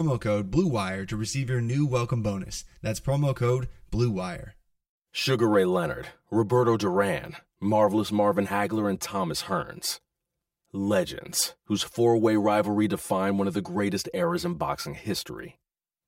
promo code BLUEWIRE to receive your new welcome bonus. That's promo code BLUEWIRE. Sugar Ray Leonard, Roberto Duran, Marvelous Marvin Hagler, and Thomas Hearns. Legends, whose four way rivalry defined one of the greatest eras in boxing history.